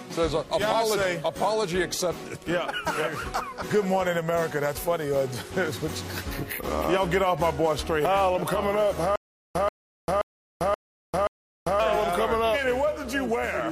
Says uh, apology, apology accepted. Yeah. Good morning, America. That's funny. Y'all get off my boy straight. Hal, I'm coming up, I'm coming up. Kenny, what did you wear?